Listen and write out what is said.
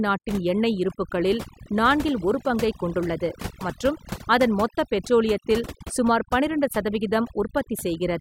நாட்டின் எண்ணெய் இருப்புக்களில் நான்கில் ஒரு பங்கைக் கொண்டுள்ளது மற்றும் அதன் மொத்த பெட்ரோலியத்தில் சுமார் பன்னிரெண்டு சதவிகிதம் உற்பத்தி செய்கிறது.